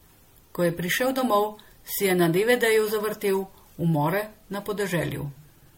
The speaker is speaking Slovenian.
Ko je prišel domov, si je na devedeju zavrtel Umore na podeželju.